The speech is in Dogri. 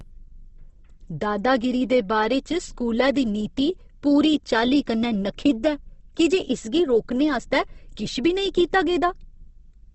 दादागिरी दे बारे च स्कूलै दी नीति पूरी चाल्ली कन्नै नखिद्ध ऐ की जे इसगी रोकने आस्तै किश बी नेईं कीता गेदा ।